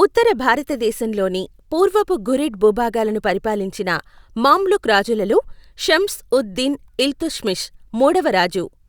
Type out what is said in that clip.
ఉత్తర భారతదేశంలోని పూర్వపు ఘురిడ్ భూభాగాలను పరిపాలించిన మామ్లుక్ రాజులలో షమ్స్ ఉద్ దిన్ ఇల్తుత్మిష్ మూడవరాజు.